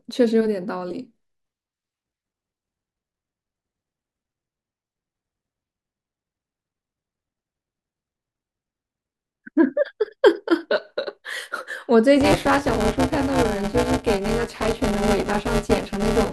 确实有点道理。我最近刷小红书看到有人就是给那个柴犬的尾巴上剪成那种